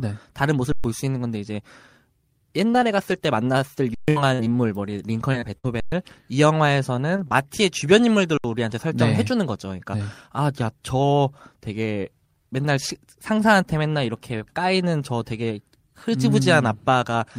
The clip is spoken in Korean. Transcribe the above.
네. 다른 모습을 볼 수 있는 건데 이제 옛날에 갔을 때 만났을 유명한 인물 머리 뭐, 링컨이나 베토벤을 이 영화에서는 마티의 주변 인물들로 우리한테 설정해 네. 주는 거죠. 그러니까 네. 아야 저 되게 맨날 시, 상사한테 맨날 이렇게 까이는 저 되게 흐지부지한 음. 아빠가